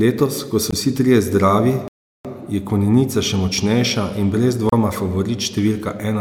Letos, ko so vsi trije zdravi, je Konjenica še močnejša in brez dvoma favorit številka ena